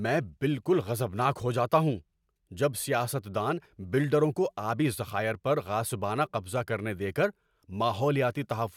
میں بالکل غضبناک ہو جاتا ہوں جب سیاست دان بلڈروں کو آبی ذخائر پر غاصبانہ قضہ کرنے دے کر ماحولیاتی تحفظ